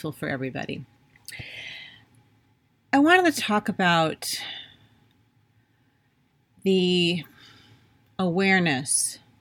for everybody. I wanted to talk about the awareness